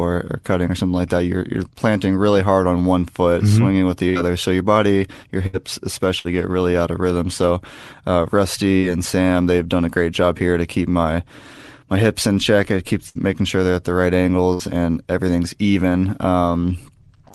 or, or, cutting or something like that. You're you're planting really hard on one foot, mm-hmm. swinging with the other. So your body, your hips especially, get really out of rhythm. So uh, Rusty and Sam, they've done a great job here to keep my my hips in check. I keep making sure they're at the right angles and everything's even. Um,